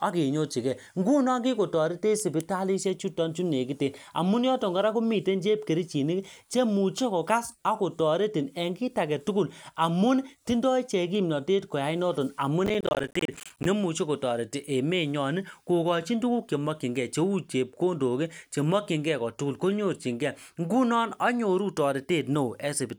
akinyorchigei nguno kikotoretech sipitalishechuton chu nekiten amun yoton kora komiten chepkerichinik cheimuchei kokas akotoreti eng' kit agetugul amun tindoi ichek kimnatet koyai noton amun en toretet neimuchei kotoreti emenyon kokochin tukuk chemokchingei cheu chepkondok chemokchingei kotugul konyorchingei ngunon anyoru toretet neo eng'